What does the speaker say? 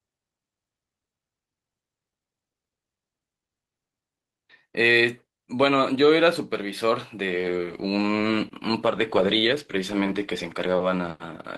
Eh, bueno, yo era supervisor de un, un par de cuadrillas precisamente que se encargaban a, a-